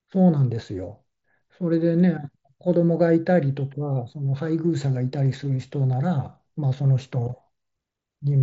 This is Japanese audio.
そうなんですよ。それでね子供がいたりとかその配偶者がいたりする人ならまあその人に、